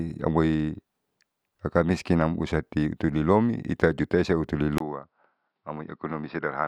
amoi kakamiskin am usati utulilomi ita tutu esalilua amoi ekonomi sederhana